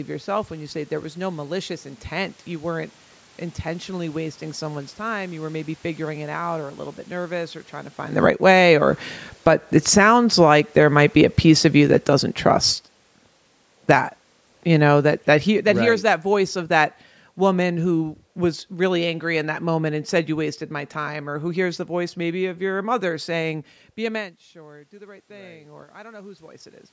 yourself when you say there was no malicious intent. You weren't intentionally wasting someone's time. You were maybe figuring it out or a little bit nervous or trying to find the right way or but it sounds like there might be a piece of you that doesn't trust that. You know, that that he that right. hears that voice of that woman who was really angry in that moment and said you wasted my time or who hears the voice maybe of your mother saying be a mensch or do the right thing right. or I don't know whose voice it is,